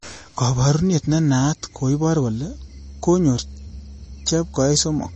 Kaborunet ne naat koibor kole konyor chepkoech somok